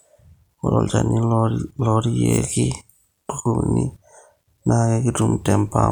ore olchani loorieki nkukunik na kekituni te mpamp